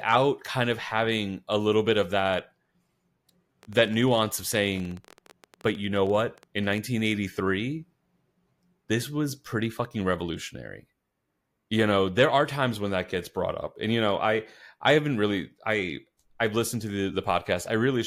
without kind of having a little bit of that that nuance of saying, but you know what? In 1983, this was pretty fucking revolutionary. You know, there are times when that gets brought up. And you know, I I haven't really I I've listened to the, the podcast. I really